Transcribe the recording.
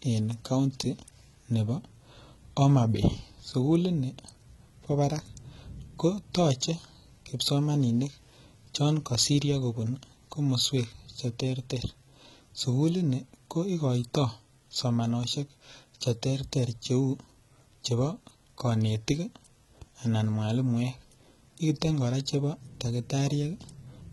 en county ne bo Homabay sugulini ni bo barak ko toche kipsomaninik chengosiryo kobun komoswek cheterter sugulini ko ikoito somanosiek cheterter cheu chebo konetik anan mwalimuek, miten kora chebo dakitariek